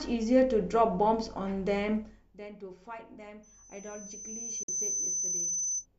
easier to drop bombs on them than to fight them ideologically she said yesterday